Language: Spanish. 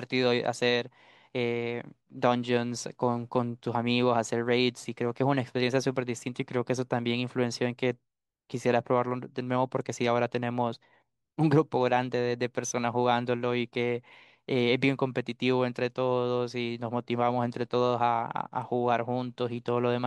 divertido hacer eh, dungeons con, con tus amigos, hacer raids, y creo que es una experiencia súper distinta y creo que eso también influenció en que quisieras probarlo de nuevo porque sí, ahora tenemos un grupo grande de, de personas jugándolo y que eh, es bien competitivo entre todos y nos motivamos entre todos a, a- a jugar juntos y todo lo demás.